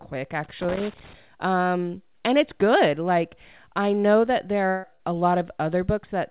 quick actually um, and it's good like i know that there a lot of other books that